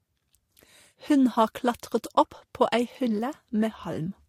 Hun har klatret opp på ei hylle med halm.